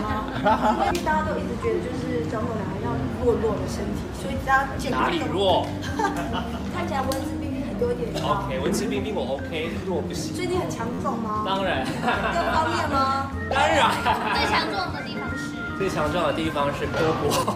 吗？因为大家都一直觉得就是中老年要弱弱的身体，所以大家健康。哪里弱？看起来文质彬彬一点。O K，文质彬彬我 O K，弱不行。最近很强壮吗？当然。最强壮的地方是。最强壮的地方是胳膊。